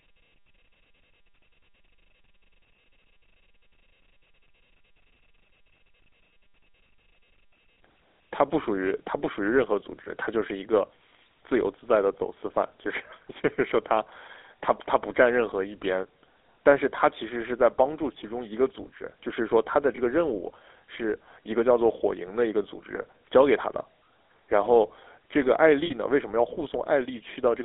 他不属于他不属于任何组织，他就是一个自由自在的走私犯，就是 就是说他他他不站任何一边，但是他其实是在帮助其中一个组织，就是说他的这个任务是一个叫做火营的一个组织交给他的。然后这个艾丽呢，为什么要护送艾丽去到这